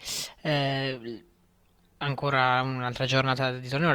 eh, ancora un'altra giornata di torneo, la